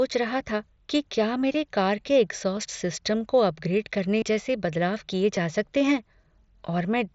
रहा था कि क्या मेरे कार के एग्ज्हॉस्ट सिस्टम को अपग्रेड करने जैसे बदलाव किए जा सकते हैं और मैं